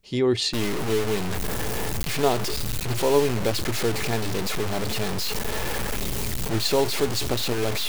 he or she will win. If not, the following best preferred candidates will have a chance. Results for the special election